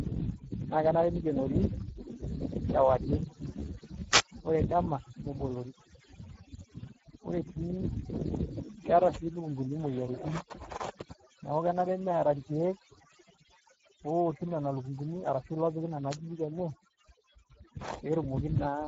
naa kenare nikenori kewarie ore dama neboluri ore sii keeta sii ilukunguni imoyiaritin neeku kenare neeku kenare neeta irkeek ooshi nena lukunguni arashu loopiki nena ajijik enye pee etumoki naa